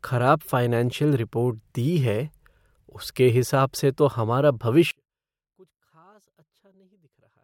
खराब financial report दी है, उसके हिसाब से तो हमारा भविष्य